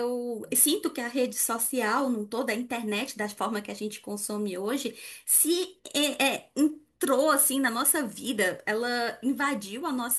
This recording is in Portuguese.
eu sinto que a rede social, não toda a internet, da forma que a gente consome hoje, se é, é, entrou, assim, na nossa vida, ela invadiu a nossa